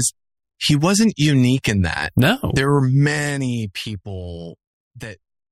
is, he wasn't unique in that. No. There were many people that